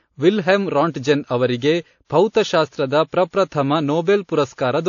Wilhelm Roentgen ಅವರಿಗೆ ಭೌತಶಾಸ್ತ್ರದ ಪ್ರಪ್ರಥಮ ನೊಬೆಲ್ ಪುರಸ್ಕಾರ